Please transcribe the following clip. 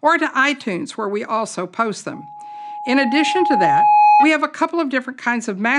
or to iTunes, where we also post them. In addition to that, we have a couple of different kinds of